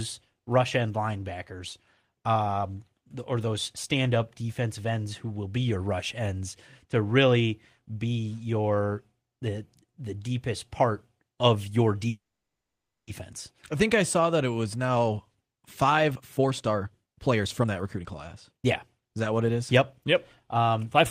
rush end linebackers um, or those stand up defensive ends who will be your rush ends to really be your. The, the deepest part of your defense. I think I saw that it was now five four star players from that recruiting class. Yeah. Is that what it is? Yep. Yep. Um, five